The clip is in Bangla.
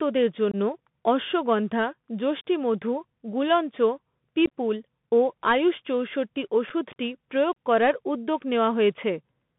জন্য অর্শগন্ধা, যষ্ঠিমধু, গুলঞ্চ, পিপুল ও আয়ুষ চৌষট্টি ওষুধটি প্রয়োগ করার উদ্যোগ নেওয়া হয়েছে।